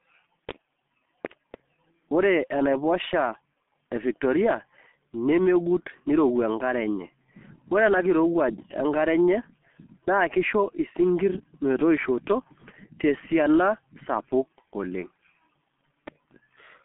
Ore enaiposha evictoria nemegut, neirewua enkare enye, ore ena enkirewuaj enkare enye naa keisho isinkir metoishoto te siana sapuk oleng.